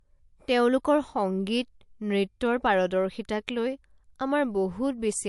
তেওঁলোকৰ সংগীত, নৃত্যৰ পাৰদৰ্শিতাক লৈ আমাৰ বহুত বেছি